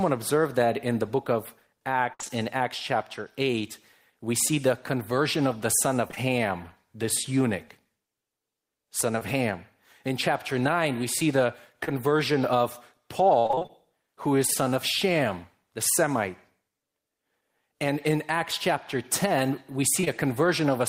observed that in the book of Acts, in Acts chapter 8, we see the conversion of the son of Ham, this eunuch, son of Ham. In chapter 9, we see the conversion of Paul, who is son of Shem, the Semite. And in Acts chapter 10, we see a conversion of a